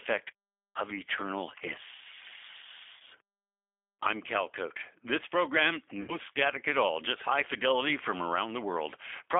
effect of eternal hiss. I'm Cal Cote. This program, no static at all, just high fidelity from around the world.